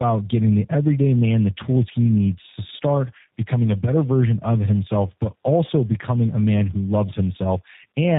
about getting the everyday man the tools he needs to start becoming a better version of himself, but also becoming a man who loves himself and